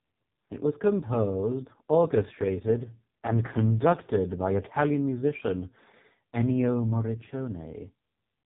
It was composed, orchestrated, and conducted by Italian musician Ennio Morricone.